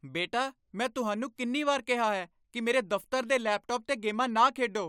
ਬੇਟਾ, ਮੈਂ ਤੁਹਾਨੂੰ ਕਿੰਨੀ ਵਾਰ ਕਿਹਾ ਹੈ ਕਿ ਮੇਰੇ ਦਫ਼ਤਰ ਦੇ ਲੈਪਟਾਪ 'ਤੇ ਗੇਮਾਂ ਨਾ ਖੇਡੋ?